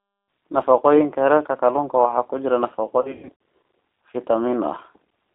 Nafaqooyinka Heerka Kalluunka waxaa ku jira nafaqooyin fitamiino ah.